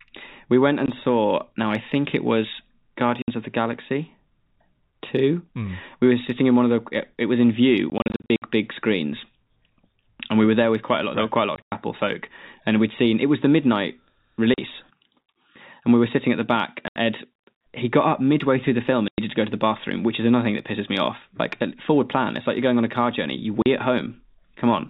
We went and saw, now I think it was Guardians of the Galaxy 2. Mm. We were sitting in one of the, it was in view, one of the big, big screens. And we were there with quite a lot, right. there were quite a lot of chapel folk. And we'd seen, it was the midnight release and we were sitting at the back, and Ed he got up midway through the film and needed to go to the bathroom, which is another thing that pisses me off. Like forward plan, it's like you're going on a car journey. You wee at home. Come on.